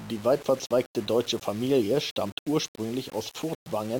Die weitverzweigte deutsche Familie stammt ursprünglich aus Furtwangen